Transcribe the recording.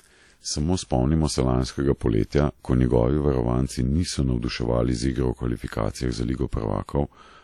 Samo spomnimo se lanskega poletja, ko njegovi varovanci niso navduševali z igro v kvalifikacijah za Ligo prvakov,